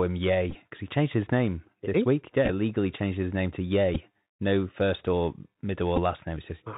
him Ye, because he changed his name Did this he? week. Yeah, legally changed his name to Ye no first or middle or last name. It's just oh,